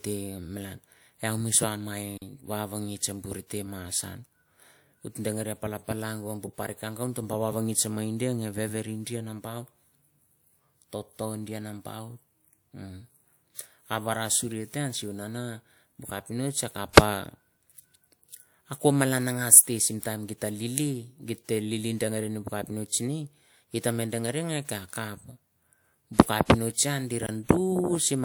te malan, iau mi sua mai vavangits te ma saun, ut ta deri e palapalaung o bu parikaung utei ba vavangits mei dia nge veveria dia nambaut, tot to dia nambaut hummm 'a varasuria te an sivunan bu kapinots ako malan ngas te. Sim taim geit ta lili, geit te lili dengaria bu kapinots ni, it ta me dengari ngen kea a kap bu kapinots on di ra duis ma